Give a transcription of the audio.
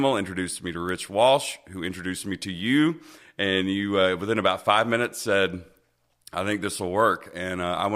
introduced me to Rich Walsh, who introduced me to you. And you, uh, within about five minutes, said, "I think this will work." And uh, I went